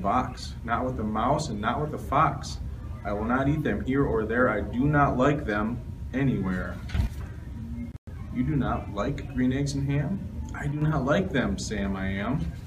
box, not with a mouse and not with a fox. I will not eat them here or there. I do not like them anywhere. You do not like green eggs and ham? I do not like them, Sam, I am.